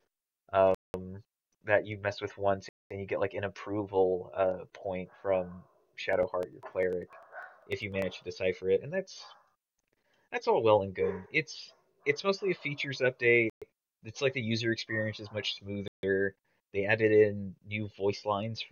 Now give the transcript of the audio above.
um, that you mess with once and you get like an approval uh, point from Shadowheart, your cleric, if you manage to decipher it, and that's that's all well and good. It's it's mostly a features update. It's like the user experience is much smoother. They added in new voice lines for